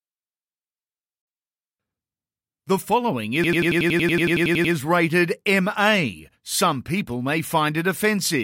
The following is rated MA. Some people may find it offensive.